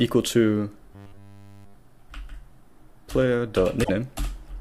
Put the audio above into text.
equal to player.nickname